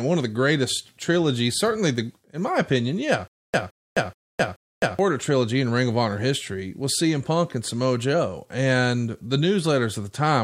one of the greatest trilogies, certainly the, in my opinion, yeah important trilogy in Ring of Honor history was CM Punk and Samoa Joe. And the newsletters at the time